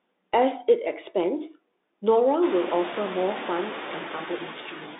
as it expands Nora will offer more funds and other instruments